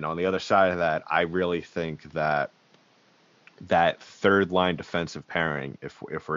on the other side of that, I really think that that third line defensive pairing, if if we're